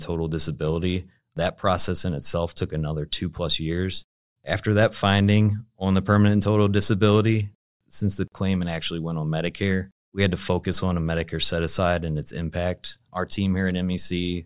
total disability. That process in itself took another two plus years. After that finding on the permanent and total disability, since the claimant actually went on Medicare, we had to focus on a Medicare set aside and its impact. Our team here at MEC